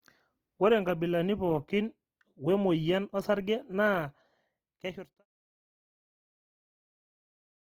ore nkabilani pokin we moyian osarge na keshurtari too ntalipa naapasha